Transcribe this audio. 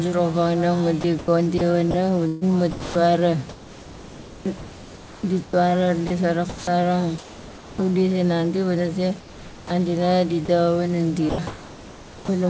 ma di gon di wana xuning ma ditwa ra- ditwa ra lis a raksarang wuli zinandi wana ze nandi zait di daxa wanan dia wana